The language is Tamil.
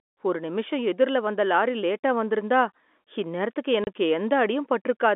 ஒரு நிமிஷம் எதிர்ல வந்த லாரி லேட்டா வந்திருந்தா, இந்நேரத்துக்கு, எனக்கு எந்த அடியும் பட்டு இருக்காது.